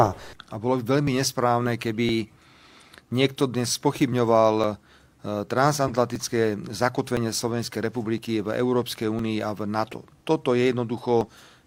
A bolo by veľmi nesprávne, keby niekto dnes spochybňoval e, transatlantické zakotvenie Slovenskej republiky v Európskej únii a v NATO. Toto je jednoducho